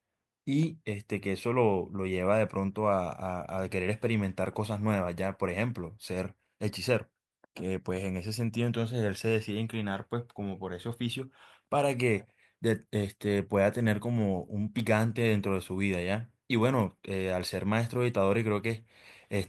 Y este, que eso lo, lo lleva de pronto a, a- a querer experimentar cosas nuevas, ya, por ejemplo, ser hechicero. Que pues en ese sentido entonces él se decide inclinar pues como por ese oficio para que de- este, pueda tener como un picante dentro de su vida, ya. Y bueno, eh, al ser maestro editador y creo que es